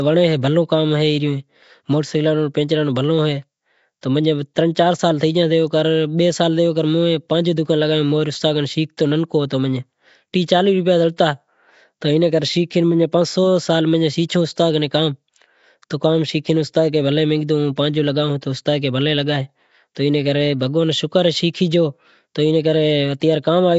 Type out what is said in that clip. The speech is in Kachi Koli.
کام بھلو تھئی گیو پانچ سہ سال تھی گیا میں پانجو دہندہو لگایو موہر شیکھتو ننکو ہتو ٹیہہ چالیہہ روپیا زڑتا ہوے شیکھیو استاد کنیں پانس سہ سال استاد کنیں تو کام شیکھے تو میں کہیو پانجو لگاواں تو استاد کہے بھلیں لگائے تو اینے کرے بھگوان نو شکر اے شیکھے گیو